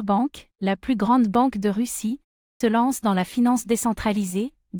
Sperbank, la plus grande banque de Russie, se lance dans la finance décentralisée,